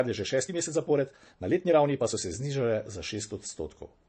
upadle že šesti mesec zapored, na letni ravni pa so se znižale za šest odstotkov.